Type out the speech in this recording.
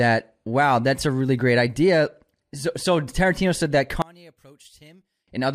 that, wow, that's a really great idea. So, so Tarantino said that Kanye approached him and other